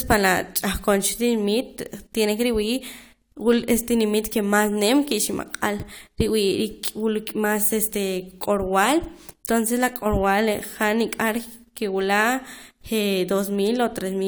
pan la ch'ahqon cha tinimit tiene ke riwii' wul este tinimit ke mas nim ke iximak'al riwii' k'ih wil mas este q'orb'al tonces la q'orb'al han niq'ar ke wila je' dos mil o tres